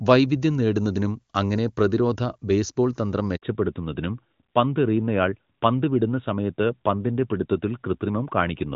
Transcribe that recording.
വൈവിധ്യം നേടുന്നതിനും അങ്ങനെ പ്രതിരോധ ബേസ്ബോൾ തന്ത്രം മെച്ചപ്പെടുത്തുന്നതിനും, പന്തെറിയുന്നയാൾ പന്ത് വിടുന്ന സമയത്ത് പന്തിൻ്റെ പിടുത്തത്തിൽ കൃത്രിമം കാണിക്കുന്നു.